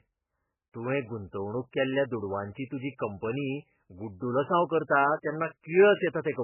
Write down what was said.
तुवें गुंतवणूक केल्ल्या दुडवांची तुजी कंपनी गुड्डुलसांव करता तेन्ना किळस येता ते